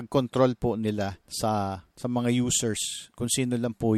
pag-control po nila sa sa mga users kung sino lang po